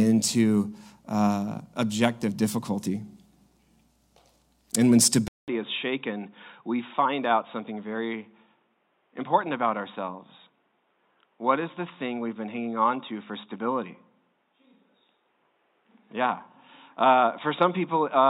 into uh, objective difficulty. And when stability is shaken, we find out something very important about ourselves. What is the thing we've been hanging on to for stability? Jesus. Yeah. Uh, for some people, uh,